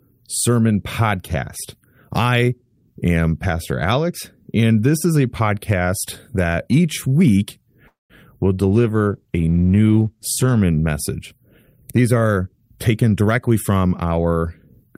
Sermon Podcast. I am Pastor Alex, and this is a podcast that each week will deliver a new sermon message. These are taken directly from our